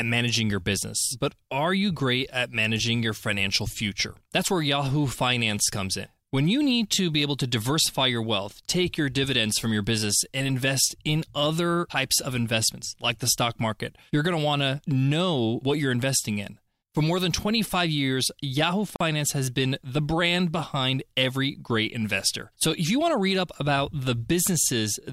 managing your business, but are you great at managing your financial future? That's where Yahoo Finance comes in. When you need to be able to diversify your wealth, take your dividends from your business and invest in other types of investments like the stock market, you're going to want to know what you're investing in. For more than 25 years, Yahoo Finance has been the brand behind every great investor. So, if you want to read up about the businesses